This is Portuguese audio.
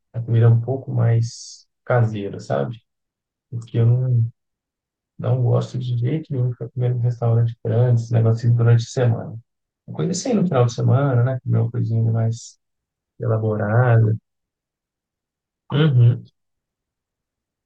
a comida é um pouco mais caseira, sabe? Porque eu não, não gosto de jeito nenhum de ficar comendo em restaurante grande, esse negócio assim, durante a semana. Uma coisa assim no final de semana, né? Comer uma coisinha mais elaborada. Uhum.